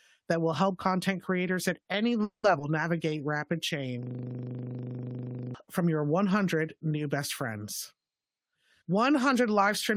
that will help content creators at any level navigate rapid change from your 100 new best friends. 100 Live Streaming